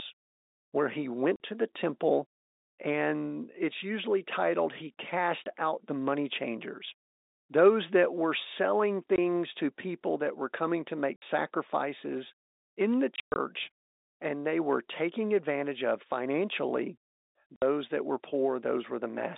where he went to the temple, and it's usually titled He Cast Out the Money Changers. Those that were selling things to people that were coming to make sacrifices in the church, and they were taking advantage of financially those that were poor, those were the masses.